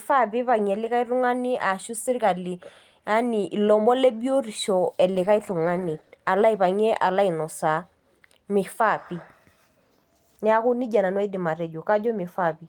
meifaa pee eipang'ie likai tung'ani ashu sirkali yaani ilomon le biotisho e likai tung'ani aloo aipang'ie alo ainosaa, meifaa pi, neaku neija nanu aidim atejo meifaa pii.